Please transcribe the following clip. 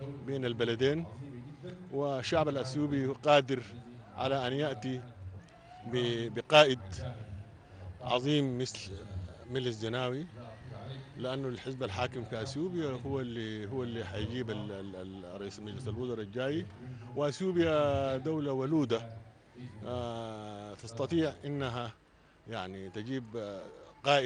بين البلدين والشعب الأثيوبي قادر على أن يأتي بقائد عظيم مثل ميلس جناوي لانه الحزب الحاكم في اثيوبيا هو اللي هو اللي حيجيب رئيس مجلس الوزراء الجاي واثيوبيا دوله ولوده آه، تستطيع انها يعني تجيب آه، قائد